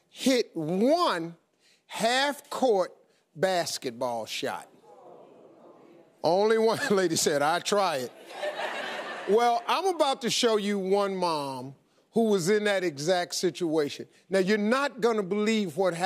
hit one half court basketball shot. Only one lady said, I try it. well, I'm about to show you one mom who was in that exact situation. Now, you're not going to believe what